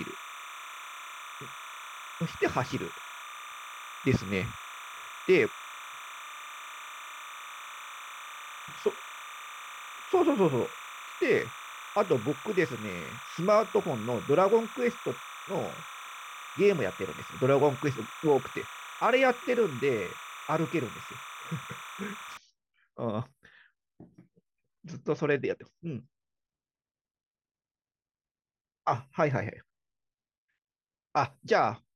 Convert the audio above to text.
る。そして走る。ですね。で、そ、そうそうそうそう。して、あと僕ですね、スマートフォンのドラゴンクエストのゲームやってるんですよ。ドラゴンクエスト多くて。あれやってるんで、歩けるんですよ。うんずっとそれでやってます。うん。あ、はいはいはい。あ、じゃあ、